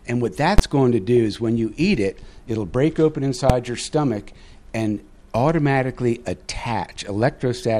And what that's going to do is when you eat it, it'll break open inside your stomach and automatically attach, electrostatically